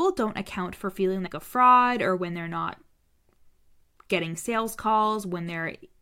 don't account for feeling like a fraud or when they're not getting sales calls, when they're